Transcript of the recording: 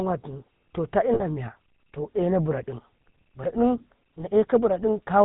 ƙawa timu to to dinli ya to ana buruɗum buruɗu na aka buruɗam